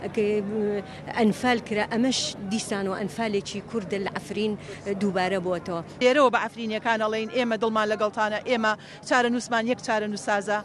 ئەنفال کرا ئەمەش دیسان و ئەنفالێکی کووردە لە ئەفرین دووبارە بووەتەوە لێرەوە بە ئەفرینێک شارەزاییەکان ئەڵین ئێمە دڵمان لەگەڵتانە ئێمە چارە نووسمان یەک چارە نووسازە